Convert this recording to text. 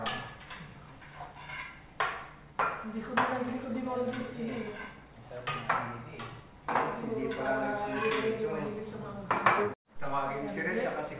Hindi ko na hindi ko din alam yung skin eh. Sarap ng hindi. Hindi pa nagsisilip Tawagin mo si Red, saka si